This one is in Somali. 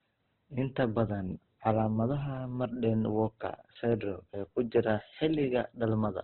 Inta badan calaamadaha Marden Walker syndrome ee ku jira xilliga dhalmada.